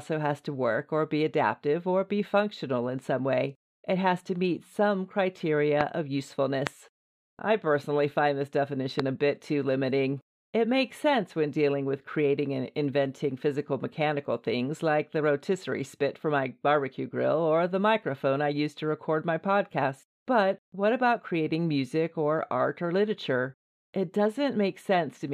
has to work or be adaptive or be functional in some way. It has to meet some criteria of usefulness. I personally find this definition a bit too limiting. It makes sense when dealing with creating and inventing physical mechanical things like the rotisserie spit for my barbecue grill or the microphone I use to record my podcast. But what about creating music or art or literature? It doesn't make sense to